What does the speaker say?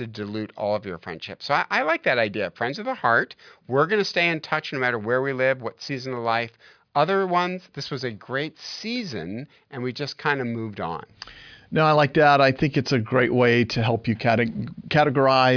to dilute all of your friendships. So I, I like that idea. Friends of the heart, we're going to stay in touch no matter where we live, what season of life. Other ones, this was a great season and we just kind of moved on. No, I like that. I think it's a great way to help you categorize